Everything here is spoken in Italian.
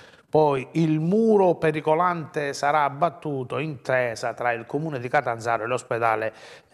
poi il muro pericolante sarà abbattuto in Tresa tra il comune di Catanzaro e l'ospedale